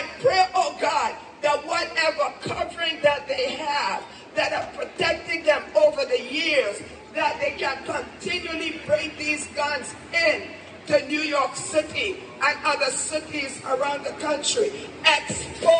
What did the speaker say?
I pray, oh God, that whatever covering that they have, that are protecting them over the years, that they can continually bring these guns in to New York City and other cities around the country. Expose